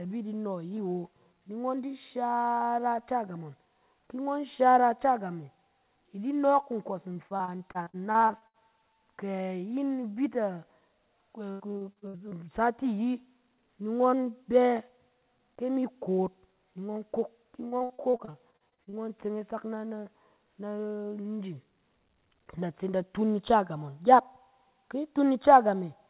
da bi di no ayi wo, ni ngɔn di shara ica gam ngɔn. Ki ngɔn shara ica gam e, i di nɔɔk nkos nfaa, ntaat, nnaas, kɛ yin ibit a asati ayi, ni ngɔn bɛ, ke mi goot ni ngɔn kok. Ki ngɔn kok a, ni ngɔn tseng e sak na na-na- na-nijing, inda tsin da tun iac gam ngɔn gyat. Ki tun ica gam e